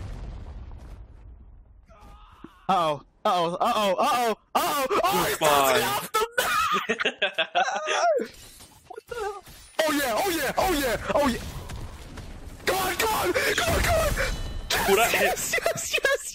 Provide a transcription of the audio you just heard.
Uh oh! Uh oh! Uh oh! Uh oh! Uh oh! Oh, he's off the map! what the hell? Oh yeah! Oh yeah! Oh yeah! Oh yeah! Go on! Go on! Go on! Go on! yes, yes, yes.